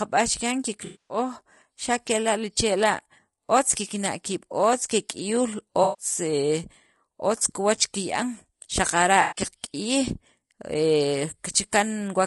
qab'aj chikyan kikloq'oj xa' kela' li chee' la' otz kikna' kiib', otz kek'iyuul, otz he otz kiwach kikya'an, xaqara' qak'iyij he kichakan wa